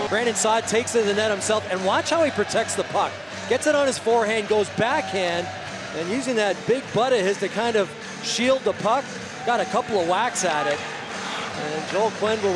Brandon Saad takes it to the net himself, and watch how he protects the puck. Gets it on his forehand, goes backhand, and using that big butt of his to kind of shield the puck, got a couple of whacks at it. And Joel Quenneville